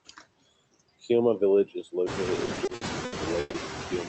Keomah Village is located adjacent to Lake Keomah